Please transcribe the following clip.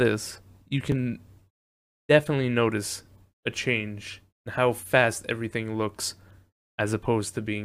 this, you can definitely notice a change in how fast everything looks as opposed to being